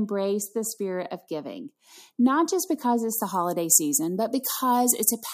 embrace the spirit of giving, not just because it's the holiday season, but because it's a